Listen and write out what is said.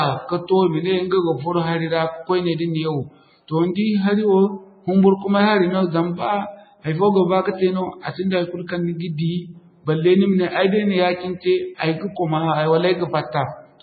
ka to i ma ne ɲga ga furo hari ra ka'koy nee da neewo. Toh ni di hari wo, humburkumay hari no zama baa hay'fo ga ba ka te no a sinda haikulu kaŋ ni ga di, balle ni ma ne ay da ay na ya-cine te ay ga kwama wala ay ga fatta.